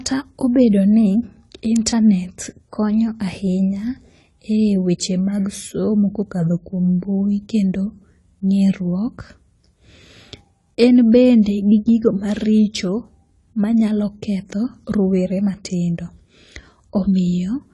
Kata obedo ni intanet konyo ahinya e weche mag somo kokadho kuom mbui kendo ng'eruok, en bende gi gigo maricho manyalo ketho rowere matindo, omiyo